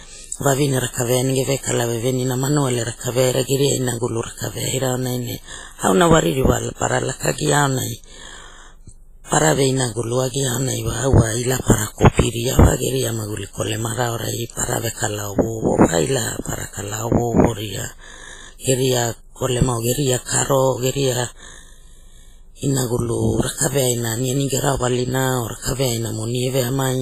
Vavine rakaveaira geve kalavevenira manuole rakaveaira geria inagulu rakaveaira ne auna wa ririwa para lakagia aunai para ve inagulu agia auna wa au wa ila para copyria wa geria maguli kolemaraaurai para ve kala ovo ovo wai ila para kala ovo ovo ria, geria kolema or geria karo geria inagulu rakaveaina aniani ge rawalina or rakaveaina moni eh veamaina